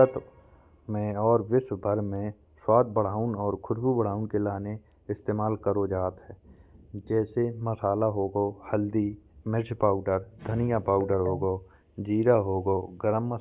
में स्वाद और खुशबू बढ़ावन के लिए इस्तेमाल करो जात है। जैसे मसाला हो गओ, हल्दी मिर्च पाउडर, धनिया पाउडर हो गओ, जीरा हो गओ, गरम